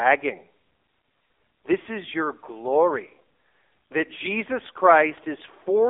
bragging. This is your glory that Jesus Christ is for